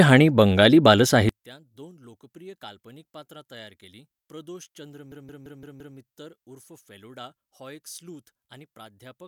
हाणें बंगाली बालसाहित्यांत दोन लोकप्रिय काल्पनीक पात्रां तयार केलीं प्रदोष चंद्र मित्तर उर्फ फेलुडा हो एक स्लूथ आनी प्राध्यापक शोंकू हो